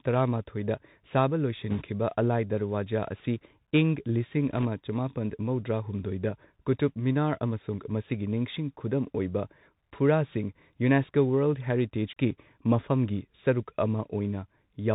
ꯇꯔꯥꯃꯥꯊꯣꯏꯗ ꯁꯥꯕ ꯂꯣꯏꯁꯤꯟꯈꯤꯕ ꯑꯂꯥꯏ ꯗꯔꯋꯥꯖꯥ ꯑꯁꯤ ꯏꯪ ꯂꯤꯁꯤꯡ ꯑꯃ ꯆꯃꯥꯄꯟ ꯃꯧꯗ꯭ꯔꯥ ꯍꯨꯝꯗꯣꯏꯗ ꯀꯨꯇꯨꯕ ꯃꯤꯅꯥꯔ ꯑꯃꯁꯨꯡ ꯃꯁꯤꯒꯤ ꯅꯤꯡꯁꯤꯡ ꯈꯨꯗꯝ ꯑꯣꯏꯕ ꯐꯨꯔꯥꯁꯤꯡ ꯌꯨꯅꯦꯁꯀꯣ ꯋꯥꯔꯜꯗ ꯍꯦꯔꯤꯇꯦꯖꯀꯤ ꯃꯐꯝꯒꯤ ꯁꯔꯨꯛ ꯑꯃ ꯑꯣꯏꯅ